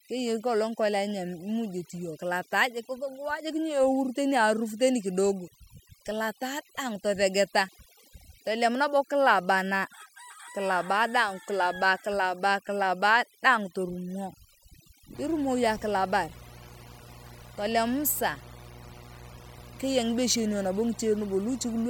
keyei kolong ngikolia imujit iyong kilata jik kuthugua jik nyeurut teni arufu teni kidogo kilata daang tothegeta kilaba dang kilaba kilaba kilaba daang torumo irumo iyong akilabar tolem sasa keya ngibeshenea nabo luche luchik lu